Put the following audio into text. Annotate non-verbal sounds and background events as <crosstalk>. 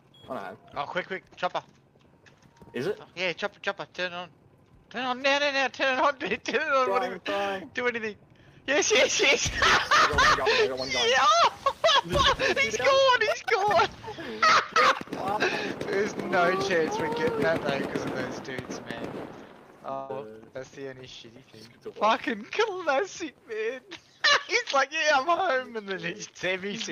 no. Oh, quick, quick. Chopper. Is it? Yeah, chopper, chopper. Turn it on. Turn it on now, now, now. Turn it on, <laughs> dude. Turn it on. Flying, <laughs> Do anything. Yes, yes, yes. <laughs> Yeah. he's gone. He's gone. There's no chance we get that though because of those dudes, man. Oh, yeah. that's the only shitty thing. Fucking classic, man. he's like, yeah, I'm home, and then his Timmy's